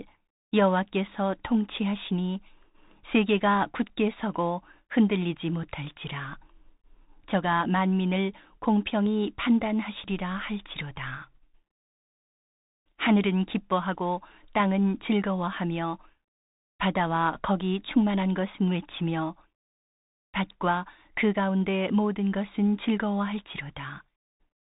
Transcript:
여호와께서 통치하시니 세계가 굳게 서고 흔들리지 못할지라. 저가 만민을 공평히 판단하시리라 할지로다. 하늘은 기뻐하고 땅은 즐거워하며 바다와 거기 충만한 것은 외치며 밭과 그 가운데 모든 것은 즐거워할지로다.